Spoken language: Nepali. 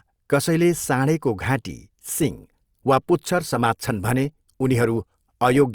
कसैले साँढेको घाँटी, सिङ वा पुच्छर समात्छन् भने उनीहरू अयोग्य